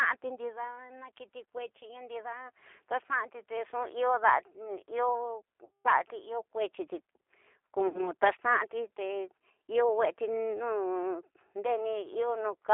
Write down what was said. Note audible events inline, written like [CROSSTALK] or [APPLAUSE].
ndida na kiti kuetiyi, ndida taxtinati nxu iyo daati- iyo daati iyo kuetiyi como tuxtinati te iyo wexeti, [HESITATION] ndineni iyo nu